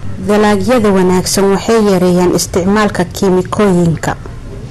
Dalagyada wanaagsan waxay yareeyaan isticmaalka kiimikooyinka.